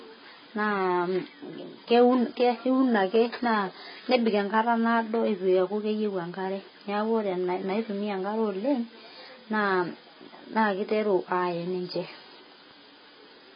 naa iun ake nebik enkata naado itu eeku keyieu enkare. neaku ore naitumia enkare oleng' naa keiteru ae ninche.